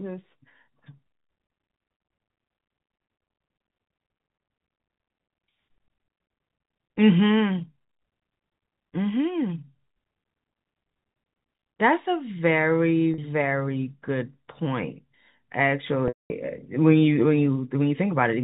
just, mm-hmm, mm-hmm. That's a very, very good point. Actually, Uh, when you when you when you think about it,